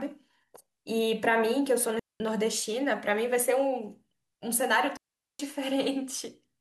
E para mim, que eu sou nor- nordestina, para mim vai ser um, um cenário diferente.